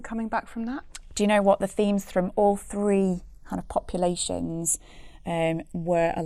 coming back from that? do you know what the themes from all three kind of populations um, were